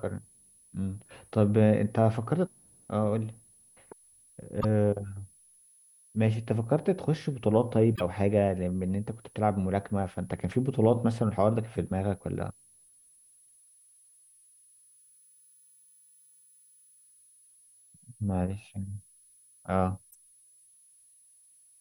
امم طب آه، انت فكرت اه قول لي آه ماشي انت فكرت تخش بطولات طيب او حاجه لان انت كنت بتلعب ملاكمه فانت كان في بطولات مثلا الحوار ده كان في دماغك ولا معلش اه